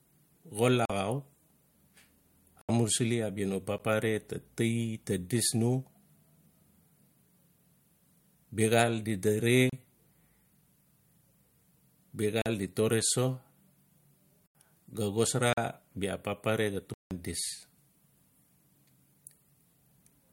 xol axau amusili abia no papare ta taee ta dis no. Biaxaal di dere bia papare tuman dis.